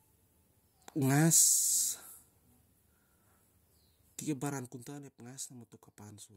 ngas sur